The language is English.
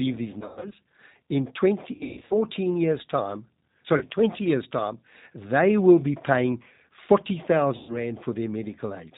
believe these numbers. In 20, in 14 years' time, sorry, 20 years' time, they will be paying 40,000 rand for their medical aid